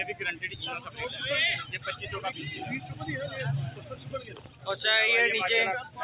ये भी ग्रंटेड इनो सबलिट है ये पच्चीस सौ का पीस अच्छा ये नीचे